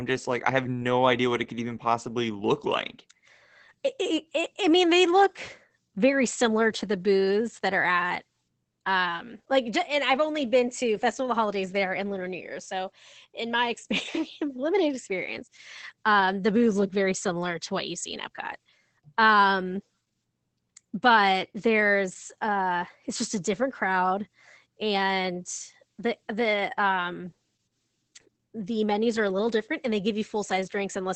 just like I have no idea what it could even possibly look like. I mean, they look very similar to the booths that are at um like and i've only been to festival of the holidays there and lunar new year so in my experience, limited experience, um, the booths look very similar to what you see in Epcot. Um, but there's uh, it's just a different crowd, and the the um, the menus are a little different, and they give you full size drinks unless